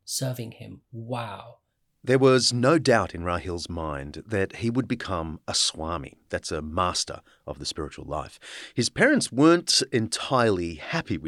serving him. Wow. There was no doubt in Rahil's mind that he would become a swami, that's a master of the spiritual life. His parents weren't entirely happy with